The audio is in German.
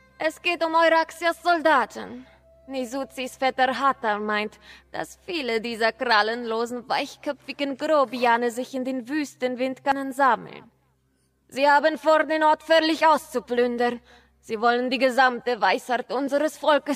Es geht um Euraxias Soldaten. Nisuzis Vetter Hatar meint, dass viele dieser krallenlosen, weichköpfigen Grobiane sich in den Wüstenwindkavernen sammeln. Sie haben vor, den Ort völlig auszuplündern Sie wollen die gesamte Weisheit unseres Volkes